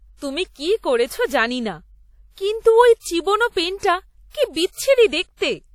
তুমি কি করেছ জানি না, কিন্তু ওই চিবনো পেনটা কি বিচ্ছিরি দেখতে।